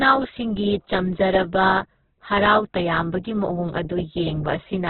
ꯍꯨꯏꯅꯥꯎꯁꯤꯡꯒꯤ ꯆꯝꯖꯔꯕ ꯍꯔꯥꯎ ꯇꯌꯥꯝꯕꯒꯤ ꯃꯑꯣꯡ ꯑꯗꯨ ꯌꯦꯡꯕ ꯑꯁꯤꯅ